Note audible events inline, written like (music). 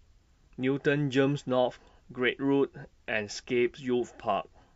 Newton Gems North Craig Road (noise) and Scape Youth Park